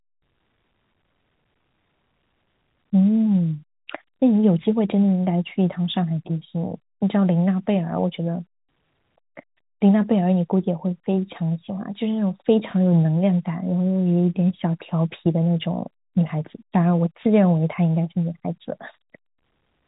嗯，那你有机会真的应该去一趟上海迪士尼。你知道琳娜贝尔，我觉得琳娜贝尔你估计也会非常喜欢，就是那种非常有能量感，然后又有一点小调皮的那种女孩子。当然，我自认为她应该是女孩子。